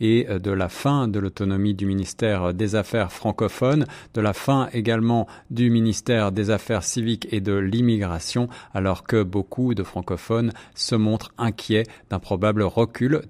et de la fin de l'autonomie du ministère des Affaires francophones, de la fin également du ministère des Affaires civiques et de l'immigration, alors que beaucoup de francophones se montrent inquiets d'un probable recul